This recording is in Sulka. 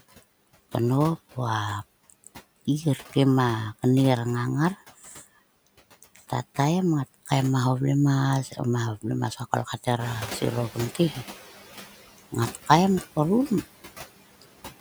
koa ptir kim a kner ngang ngar. Ktataem ngat kaem ma ho vlemas he ko a kolkha thera sir ogunte he. Ngat kaem krum.